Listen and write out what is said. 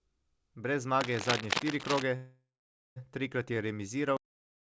Brez zmage je zadnje štiri kroge, trikrat je remiziral enkrat